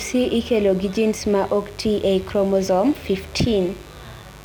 ikelo gi genes ma ok tii ei chromosome 15